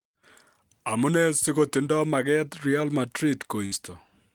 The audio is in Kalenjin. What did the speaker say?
Amune si kotindo maget Real Madrid koisto?